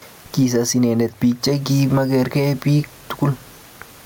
kisas inendet biik che kima ikerkei biik tugul